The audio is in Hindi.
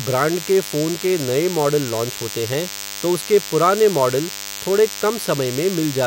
ब्रांड के फ़ोन के नए मॉडल लॉन्च होते हैं, तो उसके पुराने मॉडल, थोड़े कम समय में, मिल